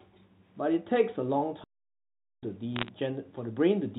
but it takes a long time to for the brain to